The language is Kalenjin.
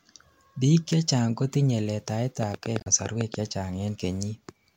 biik chechang kotinyei letaetabkei kasorwek chechang en kenyiit